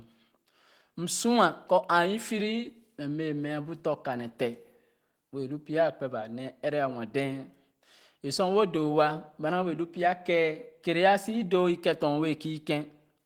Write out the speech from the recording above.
m sua ko a i-fii ri mɛ m bɛɛ meah bu tɔ̃ ka ne te wɛɛ loo pya a kpeh ba nee ɛrɛ a nwa dee a sor woh doo ah ba maa wɛɛ lu pya kɛɛ kɛarē a sia doo e ̄ kènton wɛɛ kii ka ̍n